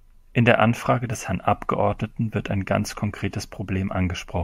In der Anfrage des Herrn Abgeordneten wird ein ganz konkretes Problem angesprochen.